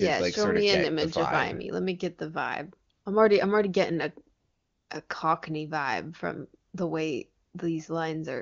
yeah, like show sort me of get an image of I of Let me get the vibe. I'm already I'm already getting a a Cockney vibe from the way these lines are